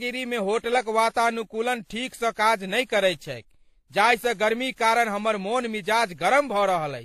मे होटलक वातानुकूलन ठीकसँ काज नहि करैत छैक जाहिसँ गर्मीक कारण हमर मोन मिजाज गरम भऽ रहल